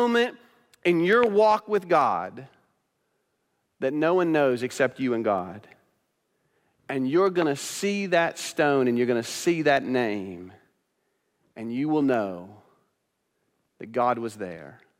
moment in your walk with God that no one knows except you and God. And you're going to see that stone and you're going to see that name, and you will know that God was there